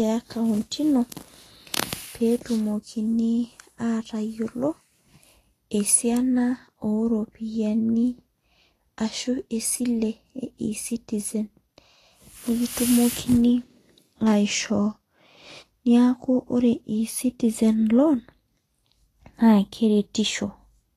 akaunt ino, pee etumokini atayiolou, esiana o iropiani ashu esile e eCitizen, nikitumokini aisho neaku ore eCitizen loan naake eretisho.